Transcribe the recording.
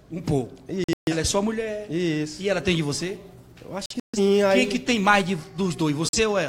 Um pouco. Isso. Ela é sua mulher. Isso. E ela tem de você? Eu acho sim. Aí... Quem que tem mais de, dos dois, você ou